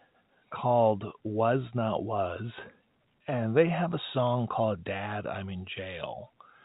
called Was Not Was, and they have a song called Dad, I'm in Jail